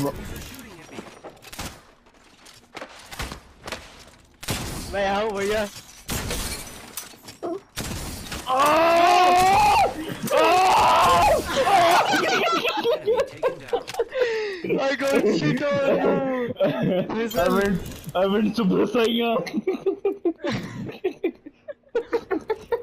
मैं आऊं भैया I got shit on you! I went, I went Super Saiyan!